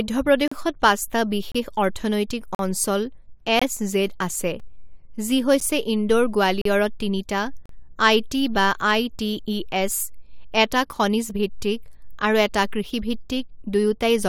মধ্যপ্ৰদেশত পাঁচটা বিশেষ অৰ্থনৈতিক অঞ্চল এছ জেদ আছে যি হৈছে ইন্দোৰ গোৱালিয়ৰত তিনিটা আইটি বা আইটিইএছ এটা খনিজ ভিত্তিক আৰু এটা কৃষিভিত্তিক দুয়োটাই